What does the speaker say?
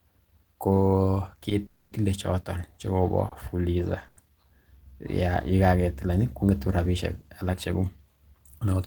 ko ketile choto che kobo fuliza ye kagetil any ii kong'etun rabishek ccheguk ana ngotko